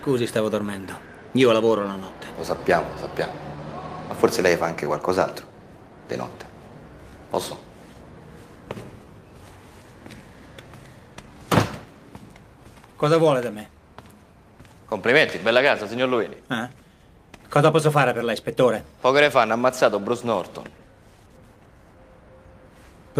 scusi, stavo dormendo. Io lavoro la notte. Lo sappiamo, lo sappiamo. Ma forse lei fa anche qualcos'altro. Di notte. Posso? Cosa vuole da me? Complimenti, bella casa, signor Luini. Eh? Cosa posso fare per lei, ispettore? Poche ore fa hanno ammazzato Bruce Norton.